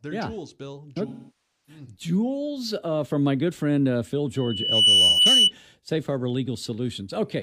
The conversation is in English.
They're yeah. jewels, Bill. Jewels. Mm. Jewels uh, from my good friend uh, Phil George, elder law attorney, Safe Harbor Legal Solutions. Okay.